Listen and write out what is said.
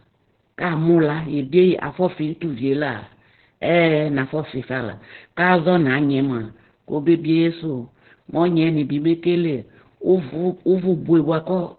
kamʋla yebieyi afɔfinʋ yʋvie la ɛɛ nafɔ fifa la kaxazɔ nanyi mva kɛbrbie yɛsoo mɛ mʋnyɛ mibi mekele ʋvʋ bo bʋakɔ